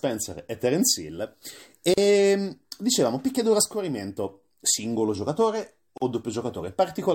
Spencer e Terence Hill. E ehm, dicevamo picchiaduro a scorrimento, singolo giocatore o doppio giocatore. Particolarità,